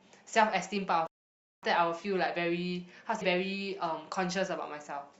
self esteem part after that I will feel like very how to very um conscious about myself